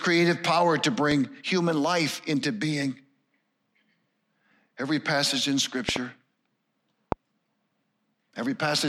creative power to bring human life into being. Every passage in Scripture, every passage